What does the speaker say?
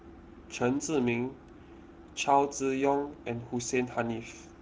Chen Zhiming Chow Chee Yong and Hussein Haniff